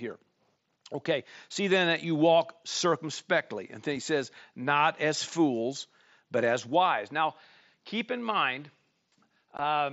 here. Okay, see then that you walk circumspectly. And then he says, not as fools, but as wise. Now, keep in mind, um,